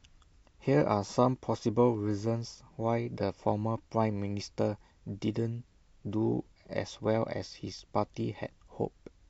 here are some possible reasons why the former Prime Minister didn't do as well as his party had hoped